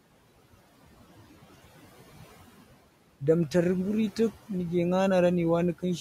damtar ngur tuk waru ke nga narani wa nukan